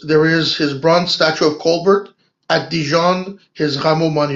there is his bronze statue of "Colbert", at Dijon his "Rameau"